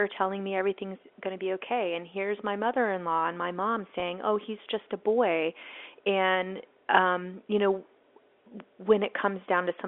telling me everything's going to be okay. And here's my mother in law and my mom saying, oh, he's just a boy. And, um, you know, when it comes down to